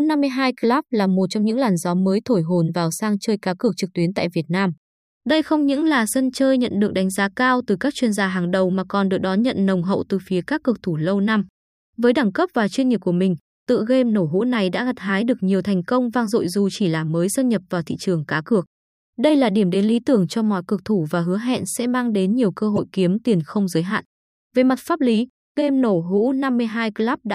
52 Club là một trong những làn gió mới thổi hồn vào sang chơi cá cược trực tuyến tại Việt Nam. Đây không những là sân chơi nhận được đánh giá cao từ các chuyên gia hàng đầu mà còn được đón nhận nồng hậu từ phía các cực thủ lâu năm. Với đẳng cấp và chuyên nghiệp của mình, tự game nổ hũ này đã gặt hái được nhiều thành công vang dội dù chỉ là mới xâm nhập vào thị trường cá cược. Đây là điểm đến lý tưởng cho mọi cực thủ và hứa hẹn sẽ mang đến nhiều cơ hội kiếm tiền không giới hạn. Về mặt pháp lý, game nổ hũ 52 Club đã